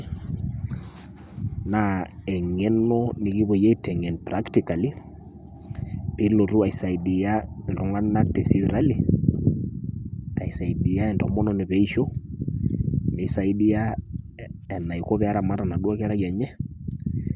naa eng'eno nikipuoi aiteng'en practically piilotu aisaidia iltung'anak tesipitali, aisaidia entomononi peeisho, neisaidia enaiko peeramat enaduo kera enye,